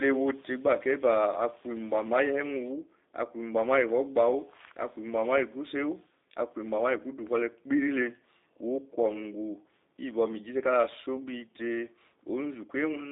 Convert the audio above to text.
ewote gba akai báá aku inbama iyi nóó wu aku embama iyi kogba wu aku imbama iyi kusewu aku mbama iyi kudu kole kperile kowo kongou ukpo iyi boko me gite káá some tei onzu koyi